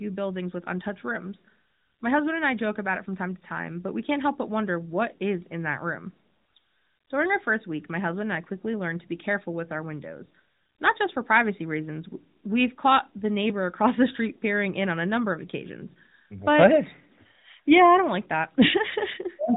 buildings with untouched rooms. My husband and I joke about it from time to time, but we can't help but wonder what is in that room. During our first week, my husband and I quickly learned to be careful with our windows not just for privacy reasons. We've caught the neighbor across the street peering in on a number of occasions. But what? yeah, I don't like that.